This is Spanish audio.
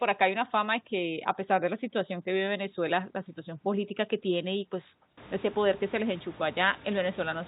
por acá hay una fama de que a pesar de la situación que vive Venezuela, la situación política que tiene y pues ese poder que se les enchufó allá, el venezolano